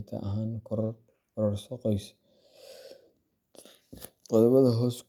xitaa ahaan kororso qoys. Qodobbada hoos